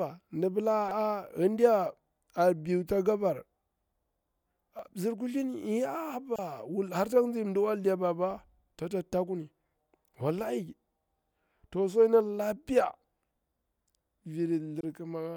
fa a biu ta gobar mzir kuhtlini ey, a haba wul har tak nzi mɗa ok diya, ta ta takunnu wallahi, to sai ina lapiya viri thliima